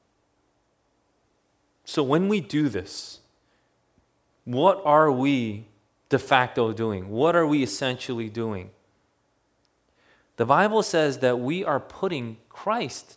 So when we do this, what are we de facto doing? What are we essentially doing? The Bible says that we are putting Christ